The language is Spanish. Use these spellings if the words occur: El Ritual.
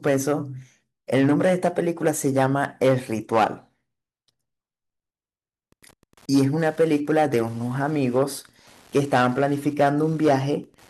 suspenso, el nombre de esta película se llama El Ritual y es una película de unos amigos que estaban planificando un viaje